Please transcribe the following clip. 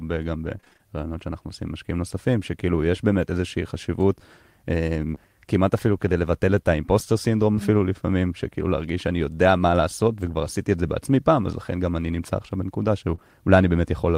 הרבה גם ברעיונות שאנחנו עושים משקיעים נוספים, שכאילו, יש באמת איזושהי חשיבות, אה, כמעט אפילו כדי לבטל את האימפוסטר סינדרום mm-hmm. אפילו לפעמים, שכאילו להרגיש שאני יודע מה לעשות, וכבר עשיתי את זה בעצמי פעם, אז לכן גם אני נמצא עכשיו בנקודה שאולי אני באמת יכול